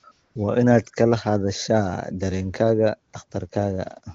Waa inaad kala hadashaa dareenkaaga dhakhtarkaaga.